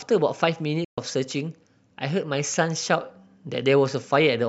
after was five minutes of searching I heard my son shout that there was a fire at the